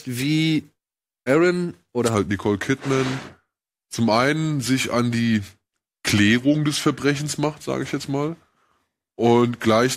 wie Aaron oder halt Nicole Kidman zum einen sich an die Klärung des Verbrechens macht, sage ich jetzt mal, und